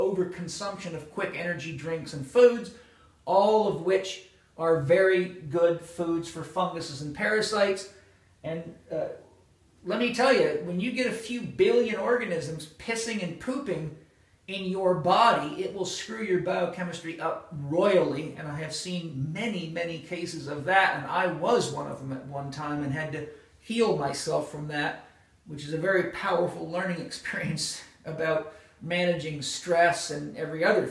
overconsumption of quick energy drinks and foods, all of which are very good foods for funguses and parasites. And uh, let me tell you, when you get a few billion organisms pissing and pooping in your body, it will screw your biochemistry up royally. And I have seen many, many cases of that. And I was one of them at one time and had to heal myself from that, which is a very powerful learning experience about managing stress and every other